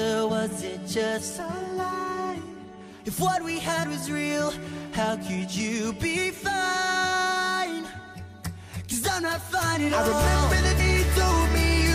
was it just a lie? If what we had was real, how could you be fine? Cause I'm not fine at I all. I remember the day you told me you